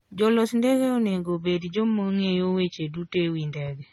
Jolos ndege onego obed joma ng'eyo weche duto e wi ndege.